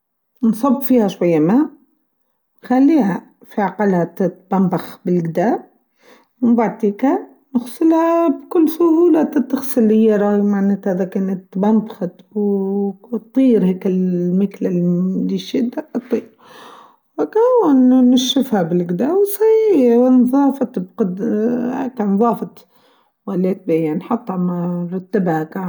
نصب فيها شويه ماء و خليها في عقلها تنطبخ بالقدار و بعد هيكا نغسلها بكل سهوبه تتغسل لي راي معناتا إذا كانت بنخت و تطير هيكا الميكله الدشيته تطيرهاكو نشفها بالجداو و تصير نظافه القدر ااا هاكه نظافه و الليتبين نحطهااااا نرتبها هاكا